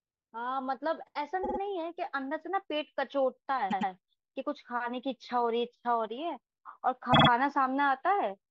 हाँ मतलब ऐसा नहीं है कि अंदर से ना पेट कचोटता है कि कुछ खाने की इच्छा हो रही है इच्छा हो रही है और खाना सामने आता है